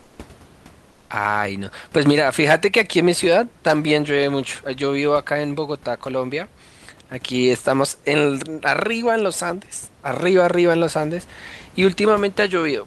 Ay, no. Pues mira, fíjate que aquí en mi ciudad también llueve mucho. Yo vivo acá en Bogotá, Colombia, Aquí estamos en, arriba en los Andes, arriba, arriba en los Andes, y últimamente ha llovido,